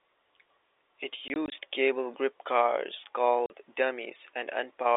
It used cable grip cars called "dummies" and un-powered